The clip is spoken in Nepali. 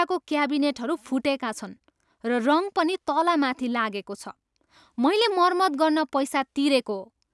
क्याबिनेटहरू फुटेका छन्, र रङ पनि तल माथि लागेको छ। मैले मरम्मत गर्न पैसा तिरेको हो,